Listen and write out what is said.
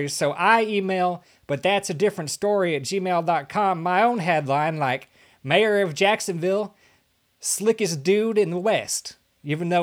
so i email but that's a different story at gmail.com my own headline like mayor of jacksonville slickest dude in the west even though